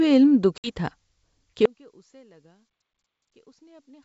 علم دکھی تھا کیونکہ